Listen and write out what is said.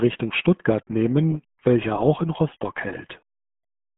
Richtung Stuttgart nehmen, welcher auch in Rostock hält.